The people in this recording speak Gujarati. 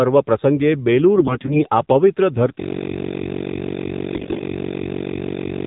પર્વ પ્રસંગે બેલુર મઠની આ પવિત્ર ધરતી થયું